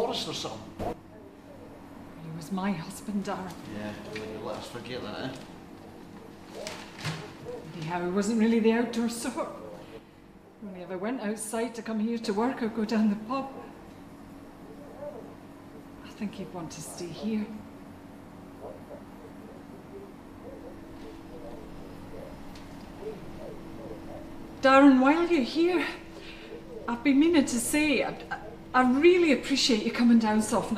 forest or something. He was my husband, Darren. Yeah, well, you let us forget that, eh? Anyhow, he wasn't really the outdoor sort. Only he went outside to come here to work or go down the pub. I think he'd want to stay here. Darren, while you're here, I've been meaning to say, I, I, I really appreciate you coming down so often,